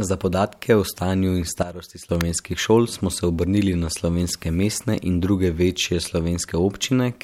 Za podatke o stanju in starosti slovenskih šol smo se obrnili na slovenske mestne in druge večje slovenske občine,